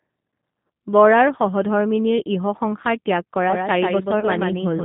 বৰাৰ সহধৰ্মীনিৰ ইহসংসাৰ ত্যাগ কৰা চাৰি বছৰ মানেই হল